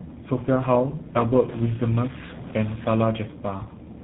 Sophia Hull Albert Winsemius and Salleh Japar